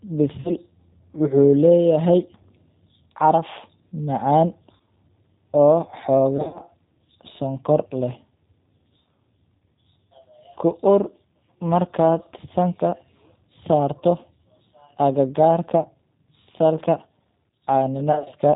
bisil wuxuu leyahay caraf macaan oo xogaa sokor leh, ku ur markaad sanka saarto agagaarka salka cananaaska,